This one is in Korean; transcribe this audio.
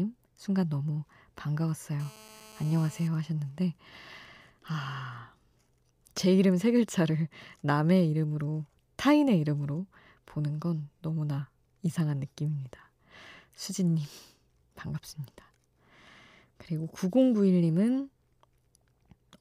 순간 너무 반가웠어요. 안녕하세요 하셨는데, 아, 제 이름 세 글자를 남의 이름으로, 타인의 이름으로 보는 건 너무나 이상한 느낌입니다. 수진님, 반갑습니다. 그리고 9091님은